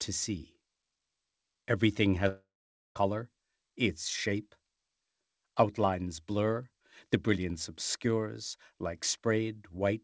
to see. Everything has color, its shape. Outlines blur, the brilliance obscures, like sprayed white